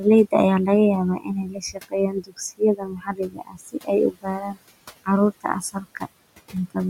Beeralayda ayaa laga yaabaa inay la shaqeeyaan dugsiyada maxalliga ah si ay u baraan carruurta asalka cuntada.